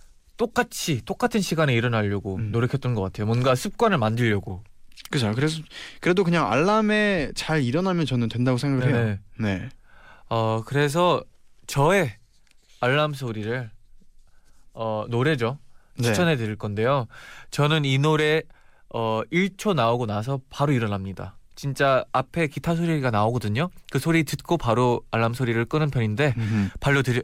똑같이 똑같은 시간에 일어나려고 음. 노력했던 것 같아요. 뭔가 습관을 만들려고. 그죠. 그래서 그래도 그냥 알람에 잘 일어나면 저는 된다고 생각을 네네. 해요. 네. 네. 어 그래서 저의 알람 소리를 어 노래죠. 네. 추천해 드릴 건데요. 저는 이 노래 어 1초 나오고 나서 바로 일어납니다. 진짜 앞에 기타 소리가 나오거든요. 그 소리 듣고 바로 알람 소리를 끄는 편인데 발로